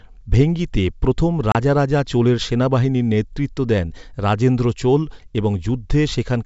ভেঙ্গিতে প্রথম রাজারাজা চোলের সেনাবাহিনীর নেতৃত্ব দেন রাজেন্দ্র চোল এবং যুদ্ধে সেখানকার